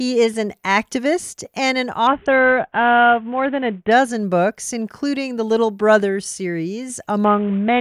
He is an activist and an author of more than a dozen books, including the Little Brothers series, among many,